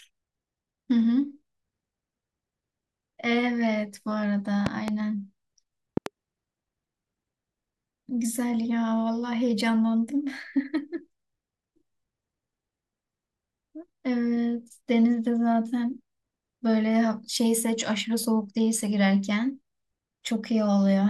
Hı hı. Evet bu arada aynen. Güzel ya vallahi heyecanlandım. Evet denizde zaten böyle ha- şeyse aşırı soğuk değilse girerken çok iyi oluyor.